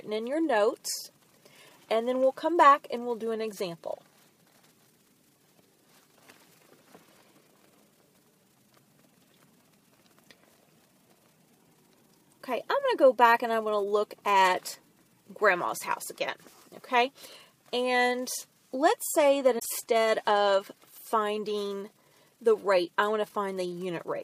in your notes, and then we'll come back and we'll do an example. Okay, I'm going to go back and I'm going to look at grandma's house again. Okay? And let's say that instead of finding the rate, I want to find the unit